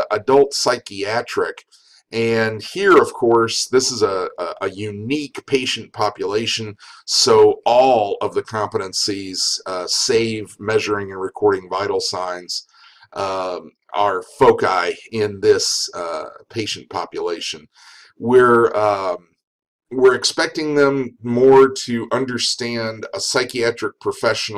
adult psychiatric. And here, of course, this is a, a, unique patient population, so all of the competencies, uh, save measuring and recording vital signs, um, are foci in this uh, patient population. We're, um, we're expecting them more to understand a psychiatric professional's